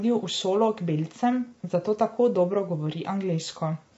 hodil v šolo k belcem, zato tako dobro govori angleško.